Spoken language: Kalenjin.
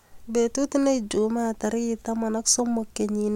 Betit ne ijumaa tarik taman ak somok kenyin